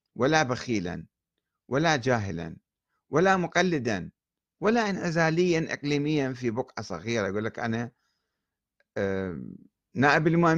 ولا بخيلا ولا جاهلا ولا مقلدا ولا انعزاليا اقليميا في بقعه صغيره يقول لك انا نائب الامام